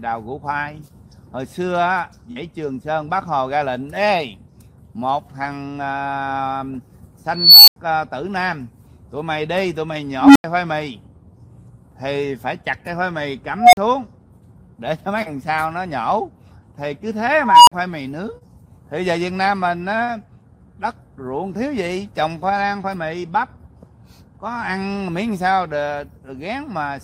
đào củ khoai hồi xưa á trường sơn bác hồ ra lệnh ê một thằng à, xanh à, tử nam tụi mày đi tụi mày nhổ cây khoai mì thì phải chặt cây khoai mì cắm xuống để cho mấy thằng sau nó nhổ thì cứ thế khoai mì nướng thì giờ việt nam mình á đất ruộng thiếu gì trồng khoai lang khoai mì bắp có ăn miếng sao đờ, gán mà